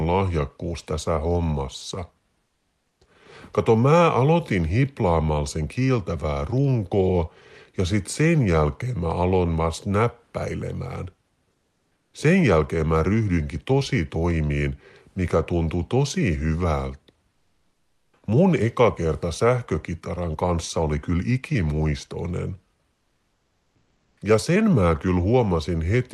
luonnonlahjakkuus tässä hommassa – Kato, mä aloitin hiplaamaan sen kiiltävää runkoa ja sitten sen jälkeen mä aloin vasta näppäilemään. Sen jälkeen mä ryhdynkin tosi toimiin, mikä tuntui tosi hyvältä. Mun eka kerta sähkökitaran kanssa oli kyllä ikimuistoinen. Ja sen mä kyllä huomasin heti,